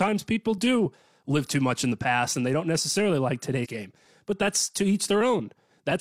people do live too much in the past and they don't necessarily like today's game, but that's to each their own. That's